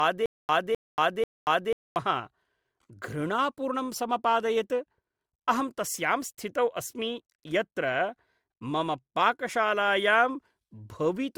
घृणापूर्णं समपादयत्। अहं तस्यां स्थितौ अस्मि यत्र मम पाकशालायां भवितुं